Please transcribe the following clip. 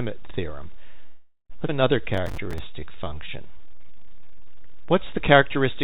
limit theorem. Let's another characteristic function what's the characteristic